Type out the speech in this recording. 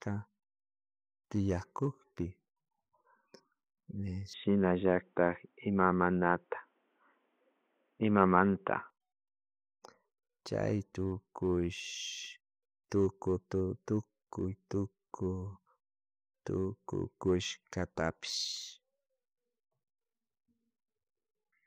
tiyakukpi shinallatak imamanata imamanta chay tukush tukuy tuku tuku tukukushkatapich